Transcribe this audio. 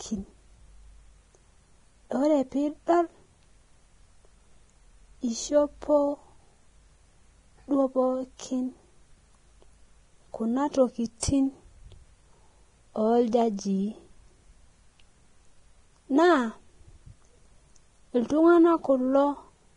ore pee idol ishopi duoo pookin Kuna tokitin oljajii. naa iltunganak kulo